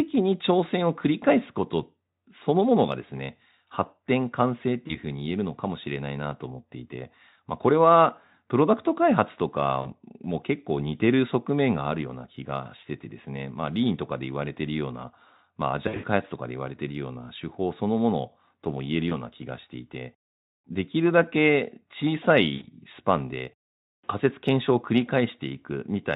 的に挑戦を繰り返すことそのものがですね、発展完成ってうふうに言えるのかもしれないなと思っていて、まあこれはプロダクト開発とかも結構似てる側面があるような気がしててですね、まあリーンとかで言われてるような、まあアジャイル開発とかで言われてるような手法そのものとも言えるような気がしていて、できるだけ小さいスパンで仮説検証を繰り返していくみた